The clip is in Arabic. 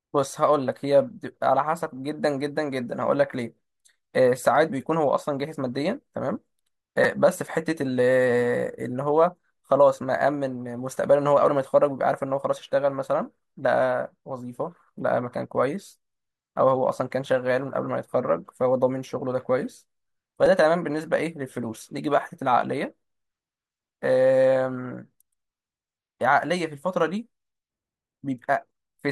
بص هقول لك هي بتبقى على حسب جدا جدا جدا هقول لك ليه أه... ساعات بيكون هو اصلا جاهز ماديا تمام أه... بس في حته ال... آه، ان هو خلاص مأمن مستقبله ان هو اول ما يتخرج بيبقى عارف ان هو خلاص اشتغل مثلا لقى وظيفه لقى مكان كويس او هو اصلا كان شغال من قبل ما يتخرج فهو ضامن شغله ده كويس فده تمام بالنسبه ايه للفلوس نيجي بقى حته العقليه آم، عقلية في الفترة دي بيبقى في